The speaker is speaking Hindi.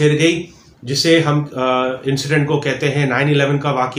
छिड़ गई जिसे हम इंसिडेंट को कहते हैं 9/11 का वाक़